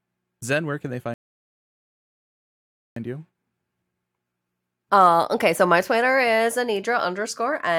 Zen, where can they find you? Uh, okay, so my Twitter is Anidra underscore